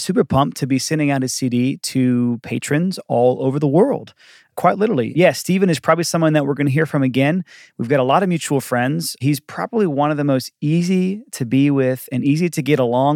super pumped to be sending out his CD to patrons all over the world quite literally. Yeah, Stephen is probably someone that we're going to hear from again. We've got a lot of mutual friends. He's probably one of the most easy to be with and easy to get along